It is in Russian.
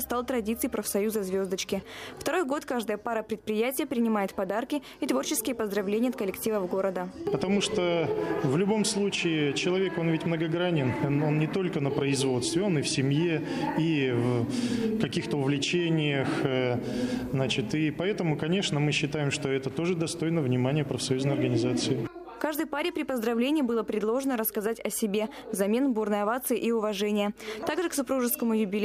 стал традицией профсоюза «Звездочки». Второй год каждая пара предприятия принимает подарки и творческие поздравления от коллективов города. Потому что в любом случае человек, он ведь многогранен. Он не только на производстве, он и в семье, и в каких-то увлечениях. Э, значит, и поэтому, конечно, мы считаем, что это тоже достойно внимания профсоюзной организации организации. Каждой паре при поздравлении было предложено рассказать о себе, взамен бурной овации и уважения. Также к супружескому юбилею